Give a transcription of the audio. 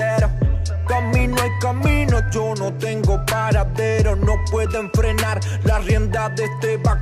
Camino y camino, yo no tengo paradero. No pueden frenar la rienda de este